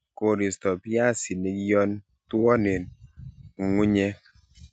koristo biaisinik yon twonen ng'ung'unyek.